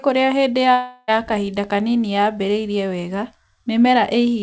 kũrĩa hĩndĩ ya ya kahinda kanini yambĩrĩirie wega, mĩmera ĩ ĩhinda